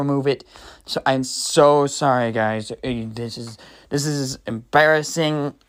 remove it. So I'm so sorry, guys. Uh, this is this is embarrassing.